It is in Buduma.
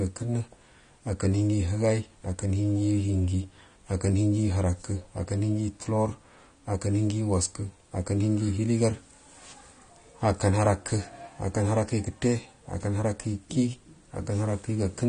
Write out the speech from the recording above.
gakənnə akkan hijigu higai akkanhijigu hinji akkan hiyiyu arakə akkan hinjiyu tulor akkanhinjiyu waskə akkanhinjiyu hiligarakkau arakə akkan ara kəyu gətte akkan arakiyu kai akkan arakəyu kai akkan arakəyu gakənnə